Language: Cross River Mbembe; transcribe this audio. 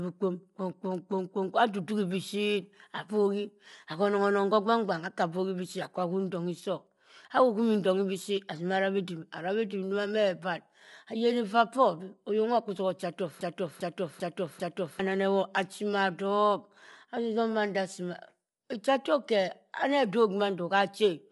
bii kpom kpom kpom adudughi bishit abohi aghe onong onong kha ogbang gbang. Aka bohi bishit akwa hum ntoghi soh. Ahuhumi ntongha bishit azima rabha edibihi, arabhe edibhi ndoma mah ebar ayeri vaa poh. oyok nwa kwi soha ochatok foh, ana ewot achi maa adohb. achatok khe. amadok mando kha achi eh.